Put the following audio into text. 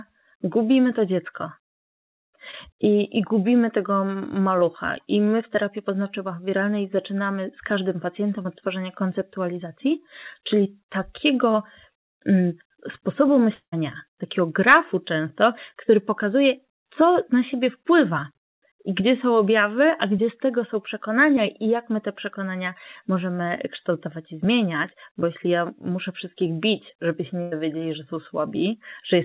gubimy to dziecko i, i gubimy tego malucha. I my w terapii poznawczo-behawioralnej zaczynamy z każdym pacjentem od tworzenia konceptualizacji, czyli takiego mm, sposobu myślenia, takiego grafu często, który pokazuje, co na siebie wpływa, i gdzie są objawy, a gdzie z tego są przekonania i jak my te przekonania możemy kształtować i zmieniać, bo jeśli ja muszę wszystkich bić, żeby się nie dowiedzieli, że są słabi, że